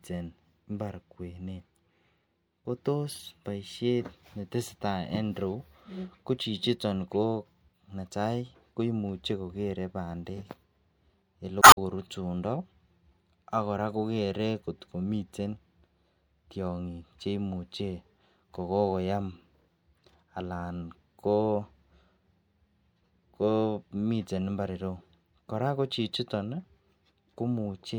miten imbar kwenet. Kotos boisiet netesetai en ireu kotos chichito netai koimuche kokere bandek olekokorutundo ak akora kokere kot komiten tiang'ik cheimuche kokoyam anan ko miten imbar ireu, kora ko komamuche